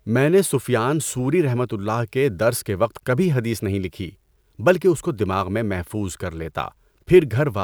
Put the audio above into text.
میں نے Sufyan Thawri کے درس کے وقت کبھی حدیث نہیں لکھی، بلکہ اس کو دماغ میں محفوظ کر لیتا، پھر گھر